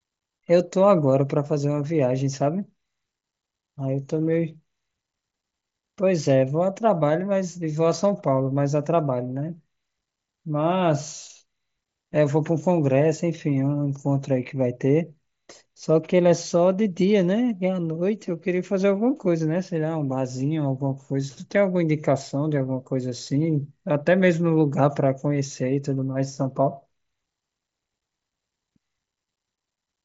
eu tô agora para fazer uma viagem, sabe? Aí eu tô meio. Pois é, vou a trabalho, mas e vou a São Paulo, mas a trabalho, né? Mas é, eu vou para um congresso, enfim, um encontro aí que vai ter. Só que ele é só de dia, né? E à noite eu queria fazer alguma coisa, né? Sei lá, um barzinho, alguma coisa. Tu tem alguma indicação de alguma coisa assim? Até mesmo um lugar para conhecer e tudo mais em São Paulo.